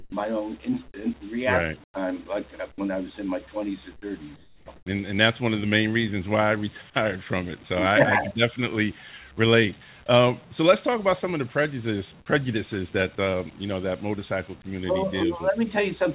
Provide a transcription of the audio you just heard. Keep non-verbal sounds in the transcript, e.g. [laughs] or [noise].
my own in, in reaction right. time like uh, when I was in my 20s or 30s, you know. And, and that's one of the main reasons why I [laughs] retired from it. So I, I, can definitely relate. Um, so let's talk about some of the prejudices prejudices that um, you know that motorcycle community well, deals. Well, let me tell you something